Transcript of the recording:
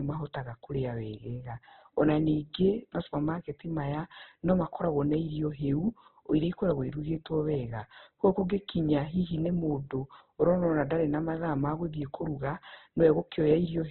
nĩ mahotaga kũrĩa wegega. Ona ningĩ ma cupamaketi maya no makoragwo na irio hĩu o irĩa ikoragwo irugĩtwo wega. Koguo kũngĩkinya hihi nĩ mũndũ ũrona ona ndarĩ na mathaa ma gũthiĩ kũruga, no egũkĩoya irio